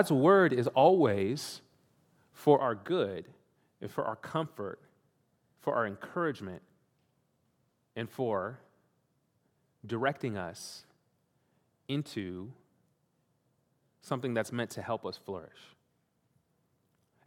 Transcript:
word is always for our good and for our comfort, for our encouragement, and for directing us into something that's meant to help us flourish.